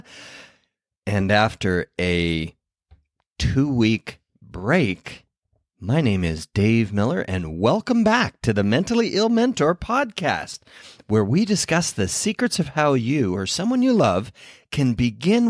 And after a two week break, my name is Dave Miller, and welcome back to the Mentally Ill Mentor podcast, where we discuss the secrets of how you or someone you love can begin